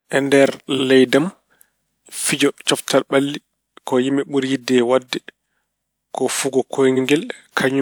E nder leydi am fijo coftal ɓalli ko yimɓe ɓuri yiɗde waɗde ko fugo kooyngel kañum